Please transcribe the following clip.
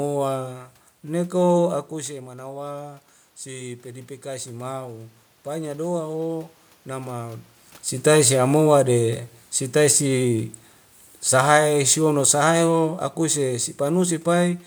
sihamoa neko akuse manawa si pedipekai si mau panya do'a o nama sitai siamoa de sitai si sahae sihono sahae o akuse sipanusi pae